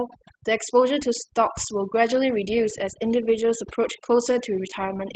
the exposure to stocks will gradually reduce as individuals approach closer to retirement